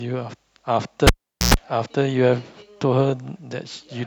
you after after you have told her that you